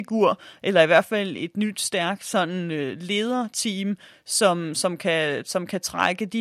eller i hvert fald et nyt stærkt sådan øh, lederteam, som, som, kan, som kan trække de